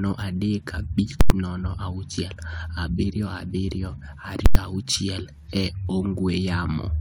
+9035067726 e ongwe yamo